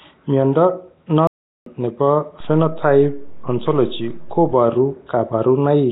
Mnyondo noton nebo Phenotype Ontology koboru kabarunaik